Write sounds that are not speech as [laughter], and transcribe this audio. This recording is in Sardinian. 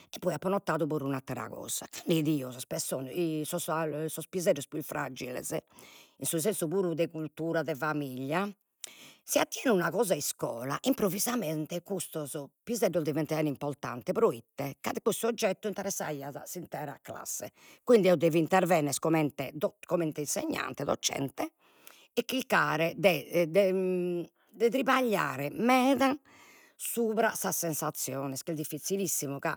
E poi apo notadu puru un'attera cosa, [unintelligible] 'idio sas pessones [hesitation] sos [hesitation] sos piseddos pius fragiles in su sensu puru de cultura de familia, si attian una cosa a iscola improvvisamente custos piseddos diventaian importantes proite, ca [unintelligible] oggetto interessaiat s'intera classe, quindi eo devio intervennere comente [hesitation] comente insegnante docente e chircare de de [hesitation] de trapagliare meda subra sas sensaziones, ch'est diffizzilissimu, ca